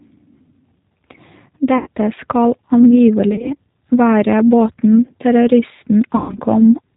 Dette skal angivelig være båten terroristen ankom